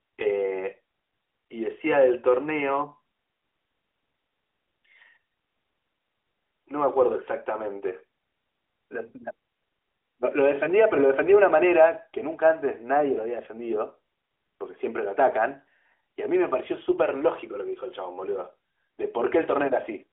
Eh, y decía del torneo, no me acuerdo exactamente. La- la- Lo defendía, pero lo defendía de una manera que nunca antes nadie lo había defendido, porque siempre lo atacan. Y a mí me pareció súper lógico lo que dijo el chabón, boludo. De por qué el torneo era así.